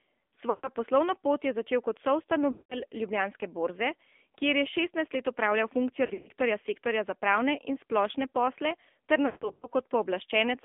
Svojo poslovno pot je začel kot soustanovitelj Ljubljanske borze, kjer je šestnajst let opravljal funkcijo direktorja sektorja za pravne in splošne posle ter nastopal kot pooblaščenec